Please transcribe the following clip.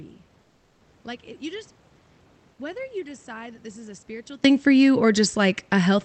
Like it, you just whether you decide that this is a spiritual thing for you or just like a healthy